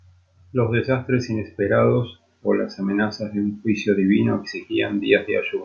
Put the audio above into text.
Los desastres inesperados o las amenazas de un juicio divino exigían días de ayuno.